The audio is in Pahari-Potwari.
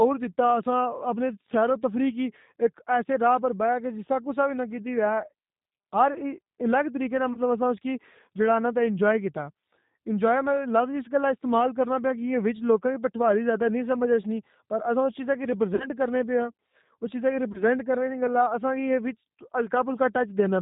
شعور دیتا اسساں سیرو تفریح ہیک ایسے راہ اپر بے کے جس طرح کسا وی نی کیتی ہووے ہر ہیک الگ طریقے نال اسساں اسکی انجوائے کیتا۔ انجوائے لفظ میں اس کری وچ استعمال کرنا پیاں کیاں کے وچ لوکاں نوں پٹھواری نی سمجھ اچھنی پر اسساں اس چیزاں کی ریپریزینٹ کرنے پئے آں، اس چیزاں کی ریپریزینٹ کرنے نی گلاں اسساں کی اے وچ ہلکا پھلکا ٹچ دینا